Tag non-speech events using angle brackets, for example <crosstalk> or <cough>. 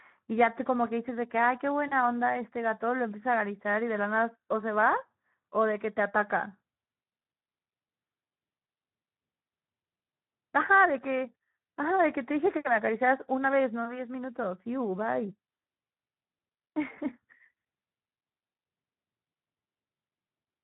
y ya te como que dices de que, ay, qué buena onda este gato, lo empieza a acariciar y de la nada o se va o de que te ataca. Ajá, de que, ajá, de que te dije que me acariciaras una vez, no diez minutos, y uh, bye. <laughs>